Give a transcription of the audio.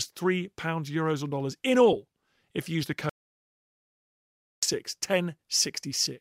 just three pounds, euros, or dollars in all if you use the code 1066.